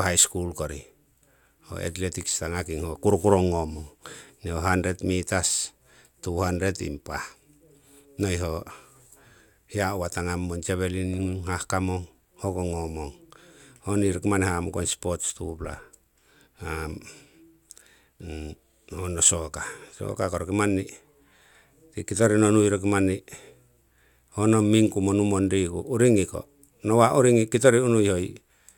high school kori, ho althletics tangamong, ho kurokurong, ho hundred metres, two hundred metres. Impa noi ho uwa tangamong, javelin ngung hahkamong, hoko ngomong ho ni roki mani hamukong sports tupla honno soccer, soccer kako roki manni ho nong mingkumo numong riku. Uringi ko nawa' uringi kitori unui hoi.